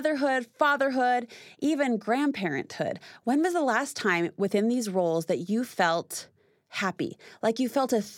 motherhood, fatherhood, even grandparenthood, when was the last time within these roles that you felt happy, like you felt a